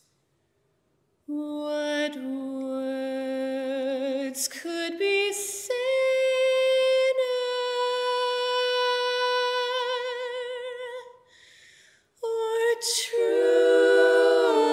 It's could.